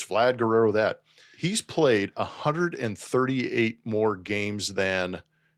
Vlad Guerrero that. He's played 138 more games than